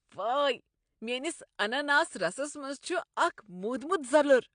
وٲے! میٛٲنس اناناس رسس منٛز چھ اکھ مودمت زلُر۔